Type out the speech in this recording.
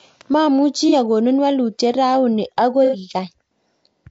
mamuchi akonin wolutiet rauni, agoi ikany